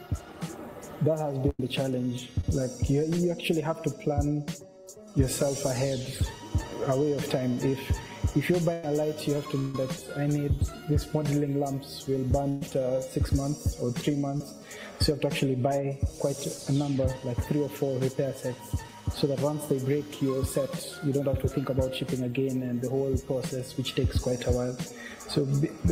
that has been the challenge like you, you actually have to plan yourself ahead, away of time. If if you're buying a light, you have to know that I need these modeling lamps will burn after six months or three months. So you have to actually buy quite a number, like three or four repair sets, so that once they break your set, you don't have to think about shipping again and the whole process, which takes quite a while. So